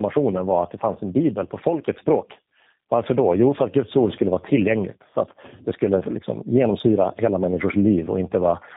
reformationen var att det fanns en bibel på folkets språk. Varför då? Jo, för att Guds ord skulle vara tillgängligt. Så att det skulle liksom genomsyra hela människors liv och inte vara,